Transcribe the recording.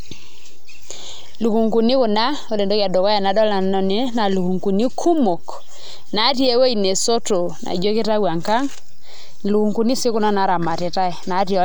Ilukunguni kuna ore nanu entoki nadolta edukuya naa ilukunguni kumok naatii ewueji nasoto naijio kitau enkang', ilukunguni sii kuna naaramatitai naatii